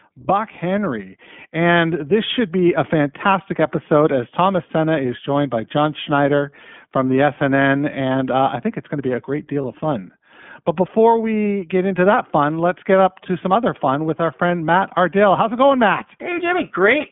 Buck Henry, and this should be a fantastic episode as Thomas Senna is joined by Jon Schneider from the SNN, and uh, I think it's going to be a great deal of fun. But before we get into that fun, let's get up to some other fun with our friend Matt Ardell. How's it going, Matt? Hey, Jimmy. Great,